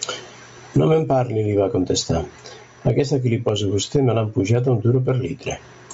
«No me'n parli», li va contestar, «aquesta que li poso a vostè me l'han apujada un duro per litre».